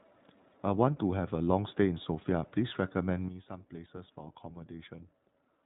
I want to have a long stay in Sofia please recommend me some places for accommodation